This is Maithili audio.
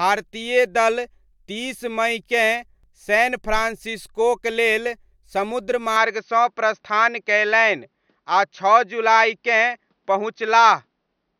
भारतीय दल तीस मइकेँ सैन फ्रान्सिस्कोक लेल समुद्रमार्गसँ प्रस्थान कयलनि आ छओ जुलाइकेँ पहुँचलाह।